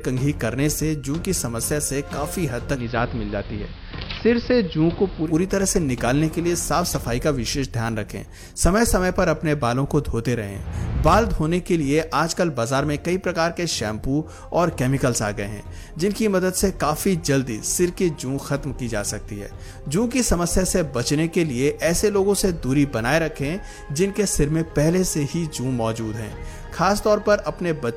कंघी करने से जू की समस्या से काफ़ी हद तक निजात मिल जाती है सिर से जू को पूरी तरह से निकालने के लिए साफ सफाई का विशेष ध्यान रखें समय समय पर अपने बालों को धोते रहें बाल धोने के लिए आजकल बाजार में कई प्रकार के शैम्पू और केमिकल्स आ गए हैं जिनकी मदद से काफ़ी जल्दी सिर की जूँ खत्म की जा सकती है जूँ की समस्या से बचने के लिए ऐसे लोगों से दूरी बनाए रखें जिनके सिर में पहले से ही जूँ मौजूद हैं खास तौर पर अपने